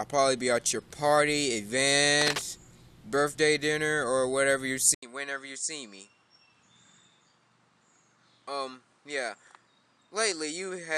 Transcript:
I'll probably be at your party, event, birthday dinner, or whatever you see, whenever you see me. Um, yeah. Lately, you have